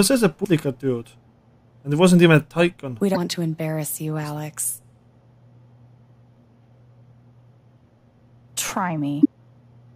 was just a bootlicker dude. And it wasn't even a Typhon. We want to embarrass you, Alex. Try me.